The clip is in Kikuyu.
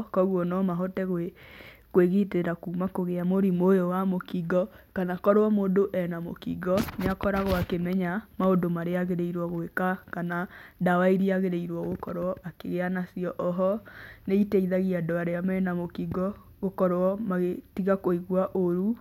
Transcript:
koguo no mahote kwĩgitĩra kuma kũgĩa mũrimũ ũyũ wa mũkingo, kana korwo mũndũ ena mũkingo nĩakoragwo akĩmenya maũndũ marĩa agĩrĩirwo nĩ gwĩka, kana dawa iria agĩrĩirwo gũkorwo akĩgĩa nacio. Oho nĩiteithagia andu arĩa mena mũkingo gũkorwo magĩtiga kũigua ũũru